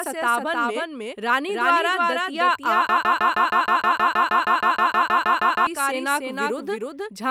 सए सताबन मे रानी द्वारा दतिया आ सेनाक विरुद्ध